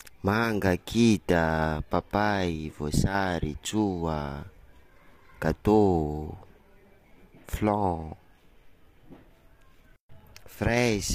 Manga, kida, papay, voasary, tsoha, gateau, flan, frezy,